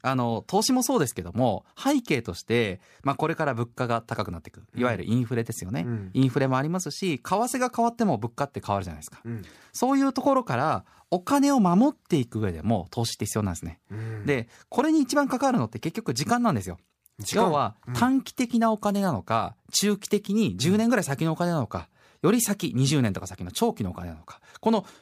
あの、投資もそうですけども、背景として、まあこれから物価が高くなっていく、いわゆるインフレですよね。うん、インフレもありますし、為替が変わっても物価って変わるじゃないですか。そういうところから、お金を守っていく上でも投資って必要なんですね。で、これに一番関わるのって結局時間なんですよ。要は短期的なお金なのか、中期的に10年ぐらい先のお金なのか、より先20年とか先の長期のお金なのかこの